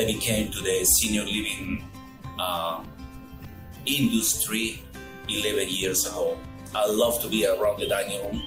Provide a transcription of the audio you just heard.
I became to the senior living uh, industry 11 years ago. I love to be around the dining room